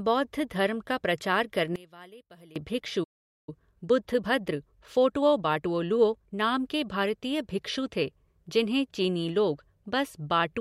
बौद्ध धर्म का प्रचार करने वाले पहले भिक्षु बुद्धभद्र फ़ोटुओबाटुओलुओ नाम के भारतीय भिक्षु थे जिन्हें चीनी लोग बस बाटुओ